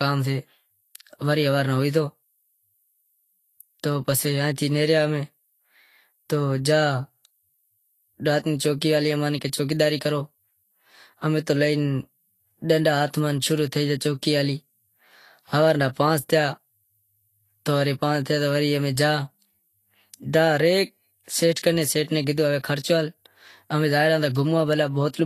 وڑی ہارے ناں ہوئی زائو پسے امیں نیکریا رات نو چوکیداری ہالی امیں تو ڈنڈا لئی شروع تھئی گیا ہوارے نا پانس تھیا ۔ سیٹھ نے کیدہو خرچو، امیں زائی ریا بوتلاں